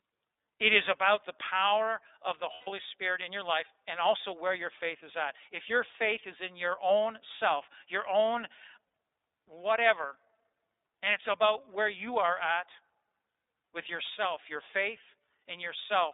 It is about the power of the Holy Spirit in your life and also where your faith is at. If your faith is in your own self, your own whatever, and it's about where you are at with yourself, your faith in yourself,